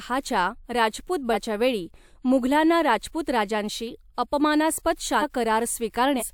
दहाच्या राजपूत बंडाच्या वेळी, मुघलांना राजपूत राजांशी अपमानास्पद शांतता करार स्वीकारण्यास